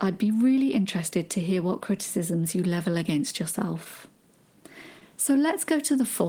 I'd be really interested to hear what criticisms you level against yourself. So let's go to the fourth